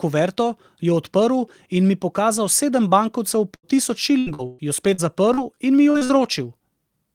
kuverto, jo odprl in mi pokazal sedem bankovcev po tisoč šilingov, jo spet zaprl in mi jo izročil.